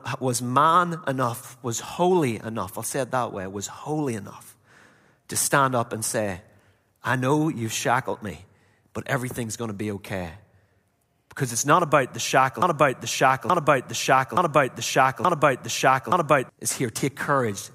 was man enough, was holy enough, I'll say it that way, was holy enough to stand up and say, I know you've shackled me, but everything's going to be okay. Because it's not about the shackles, is here. Take courage,